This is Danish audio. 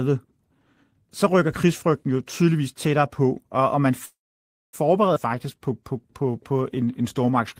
så rykker krigsfrygten jo tydeligvis tættere på, og, og man forbereder faktisk på, på, på, på en, en stormagtskrig